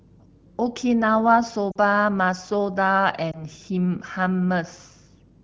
Okinawa Soba Masoor Dal and him Hummus